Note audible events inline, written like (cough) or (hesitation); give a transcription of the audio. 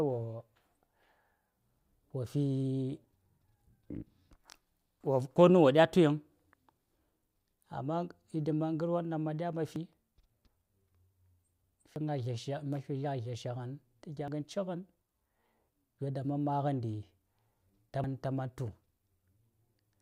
wo, wo fi (hesitation) wo, konu wo ɗya tui vaŋ, amma hidima ngarwon ɗaŋ ma̱ ɗya ma̱ fi, ka ŋa zha slạ ghan, ma fi gya zha sla ghan, ta gya ngan cị ghani, gyoɗaŋ man ma ghanɗi, ta man, ta man tu.